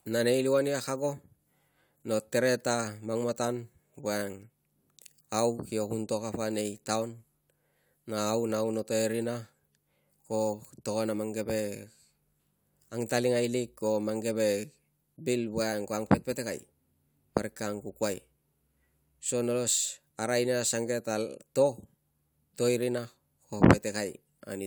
Na nei liuan i kag ago, no tere ta mang matan voiang how kio kun to kapa nei town na how nau no to e rina, ko togon a mang keve angtaliungailik o mang keve bil voiang ko angpetpetekai, parik ka angkukuai so nolo arai nia asuangke ta to, to i rina ko petekai ani